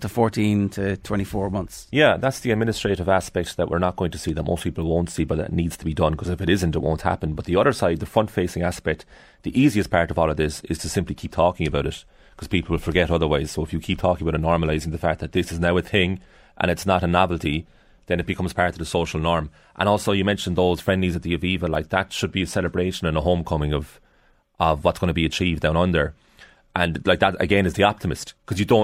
to 14 to 24 months. Yeah, that's the administrative aspect that we're not going to see, that most people won't see, but that needs to be done because if it isn't, it won't happen. But the other side, the front facing aspect, the easiest part of all of this is to simply keep talking about it because people will forget otherwise. So if you keep talking about it, normalising the fact that this is now a thing and it's not a novelty, then it becomes part of the social norm. And also, you mentioned those friendlies at the Aviva, like that should be a celebration and a homecoming of, of what's going to be achieved down under and like that again is the optimist because you don't